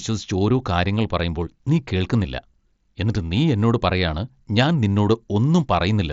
വിശ്വസിച്ച് ഓരോ കാര്യങ്ങൾ പറയുമ്പോൾ നീ കേൾക്കുന്നില്ല, എന്നിട്ട് നീ എന്നോട് പറയാണ് ഞാൻ നിന്നോട് ഒന്നും പറയുന്നില്ലെന്ന്.